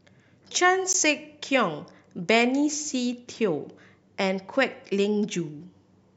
Chan Sek Keong Benny Se Teo and Kwek Leng Joo